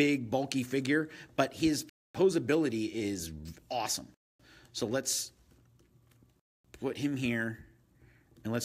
big, bulky figure, but his posability is awesome. So let's put him here, and let's